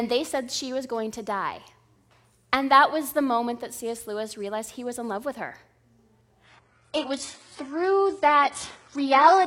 they said she was going to die. And that was the moment that C.S. Lewis realized he was in love with her. It was through that reality